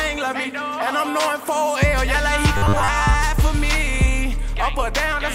gang love me. And I'm knowing 4L, yeah, like he gon' ride for me. Up or down, that's